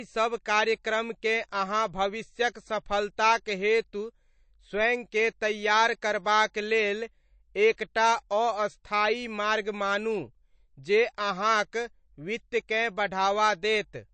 कार्यक्रमकेँ अहाँ भविष्यक सफलताक हेतु स्वयंकेँ तैयार करबाक लेल एक टा अस्थायी मार्ग मानू जे अहाँक वित्तकेँ बढ़ावा देत।